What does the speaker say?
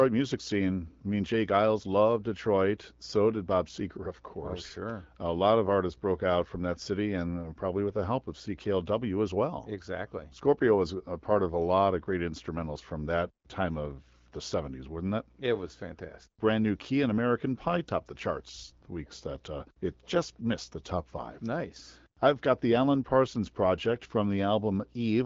music scene, I mean, J. Geils loved Detroit. So did Bob Seger, of oh, course. Oh, sure. A lot of artists broke out from that city and uh, probably with the help of CKLW as well. Exactly. Scorpio was a part of a lot of great instrumentals from that time of the 70s, wouldn't that? It was fantastic. Brand new Key and American Pie topped the charts the weeks that uh, it just missed the top five. Nice. I've got the Alan Parsons Project from the album Eve.